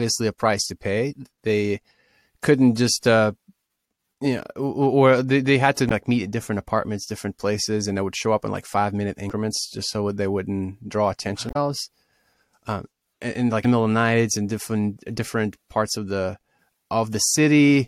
obviously a price to pay. They couldn't just, uh, you know, or they, they had to like meet at different apartments, different places, and they would show up in like five minute increments just so they wouldn't draw attention themselves. Um, and, and, like in the middle of nights and different different parts of the of the city.